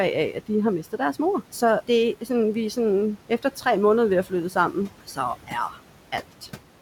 af, at de har mistet deres mor. Så det er sådan, vi er sådan, efter tre måneder ved at flytte sammen, så er alt